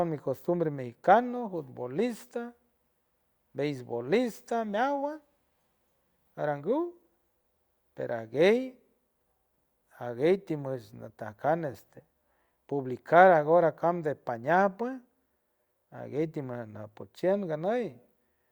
mi costumbre mexicano futbolista, beisbolista meawan arangu pero ajguey ajguey timosh natancas este publicar ajgor ajcan de pañaj pue ajguey tima poj chiend ganey